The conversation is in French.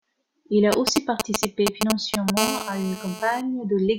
Il a aussi participé financièrement à une campagne de